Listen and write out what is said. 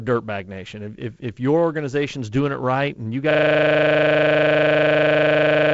dirtbag nation, if, if if your organization's doing it right, and you guys